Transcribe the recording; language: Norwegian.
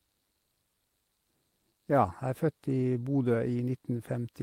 Ja, jeg er født i Bodø i nitten